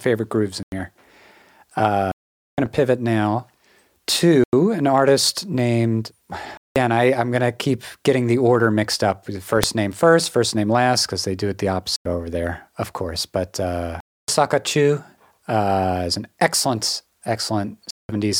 favorite grooves in here. Uh, pivot now to an artist named, again, I, I'm going to keep getting the order mixed up. First name first, first name last, because they do it the opposite over there, of course. But uh, Kosaka Chu uh, is an excellent, excellent 70s